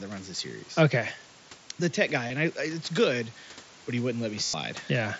that runs the series. Okay. The tech guy. And I, I it's good, but he wouldn't let me slide. Yeah.